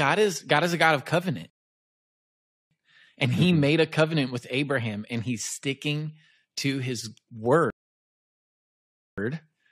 God is God is a God of covenant, and He mm-hmm. made a covenant with Abraham, and He's sticking to His word,